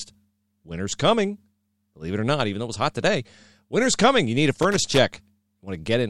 Winter's coming, believe it or not, even though it was hot today. Winter's coming. You need a furnace check. You want to get in